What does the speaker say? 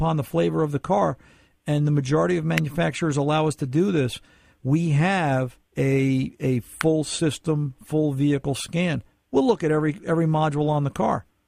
upon the flavor of the car, and the majority of manufacturers allow us to do this. We have a a full system, full vehicle scan. We'll look at every every module on the car